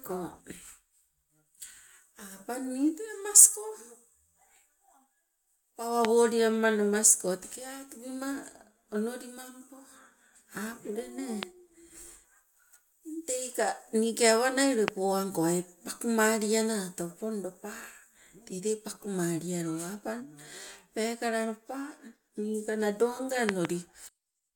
Apang nii tee amasko pawa woliamma namasko teke atubima onolimampo apule nee. Teng teika niike awanai poangko aii ule pakumalianato opong lopa teitei pakumalialu apang pekala lopa niika nadonga onoli